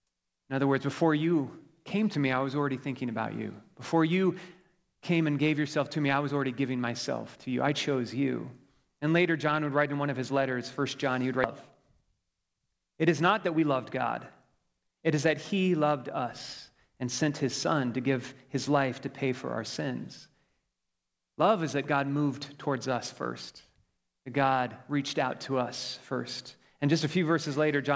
In other words, before you came to me, I was already thinking about you. Before you came and gave yourself to me, I was already giving myself to you. I chose you. And later, John would write in one of his letters, 1 John, he would write love? It is not that we loved God, it is that he loved us and sent his son to give his life to pay for our sins. Love is that God moved towards us first, that God reached out to us first. And just a few verses later, John